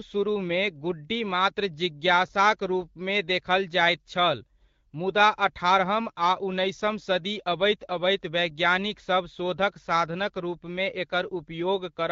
सुरुहमे गुड्डी मात्र जिज्ञासाक रूपमे देखल जाइत छल, मुदा अठारहम आ उन्नैसम सदी अबैत अबैत वैज्ञानिकसभ शोधक साधनक रूपमे एकर उपयोग